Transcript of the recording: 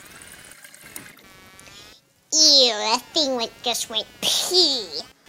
Ew, that thing went, just went pee.